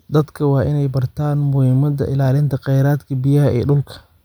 Dadka waa in ay bartaan muhiimada ilaalinta khayraadka biyaha iyo dhulka.